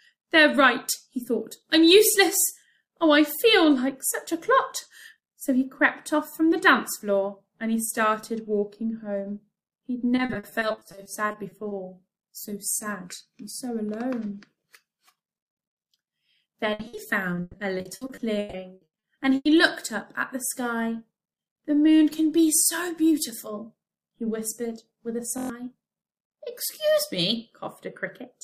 They're right, he thought. I'm useless. Oh, I feel like such a clot. So he crept off from the dance floor and he started walking home. He'd never felt so sad before, so sad and so alone. Then he found a little clearing, and he looked up at the sky. The moon can be so beautiful, he whispered with a sigh. Excuse me, coughed a cricket,